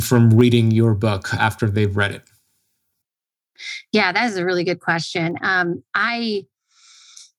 from reading your book after they've read it? Yeah, that is a really good question. Um, I